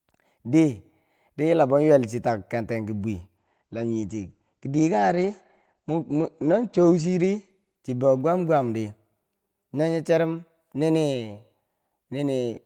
di diyilabou ywelchitak kaken ten tak kibwi na nyichi ki diye kangheri nonchou chiri chibou gwam gwamdi no nyi cherem nini ini